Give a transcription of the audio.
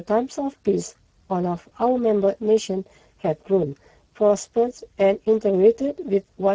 times of peace all of our member nations have grown prospered and integrated with one